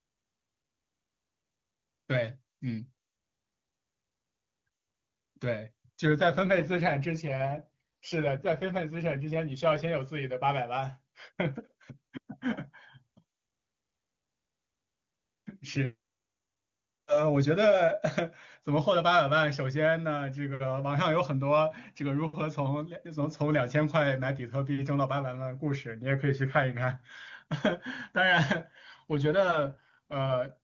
对，嗯，对，就是在分配资产之前，是的，在分配资产之前，你需要先有自己的八百万。是，呃，我觉得 怎么获得八百万，首先呢，这个网上有很多这个如何从两从从两千块买比特币挣到八百万的故事，你也可以去看一看。当然，我觉得。呃，